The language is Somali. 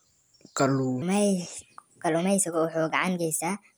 Kalluumaysigu waxa uu gacan ka geystaa